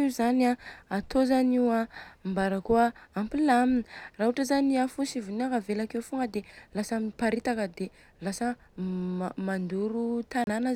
io zany an atô zany io a. Mbarakôa ampilamina, raha ohatra zany i afo io tsy vonina ka avela akeo fogna dia lasa miparitaka dia lasa mandoro tanana